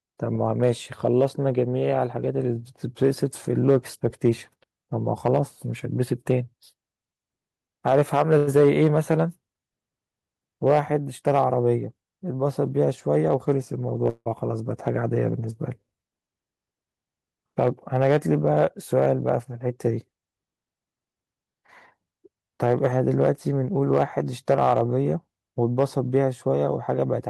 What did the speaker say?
طب ما ماشي خلصنا جميع الحاجات اللي بتتبسط في اللو اكسبكتيشن طب ما خلاص مش هتبسط تاني عارف عاملة زي ايه مثلا واحد اشترى عربية اتبسط بيها شوية وخلص الموضوع خلاص بقت حاجة عادية بالنسبة له طب أنا جاتلي بقى سؤال بقى في الحتة دي طيب احنا دلوقتي بنقول واحد اشترى عربية واتبسط بيها شوية وحاجة بقت